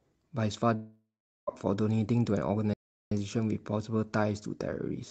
but his father for donating to an organisation with possible ties to terrorists